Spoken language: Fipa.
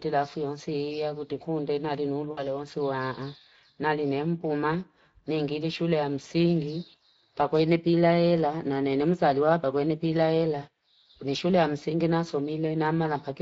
itilafu yonsi iya kutikunde na linulua leonsi waa. Na liniempuma nyingidi shule ya msingi. Pakwenye pilaela na nini mzaliwa pakwenye pilaela. Ni shule ya msingi na sumile na mala pakila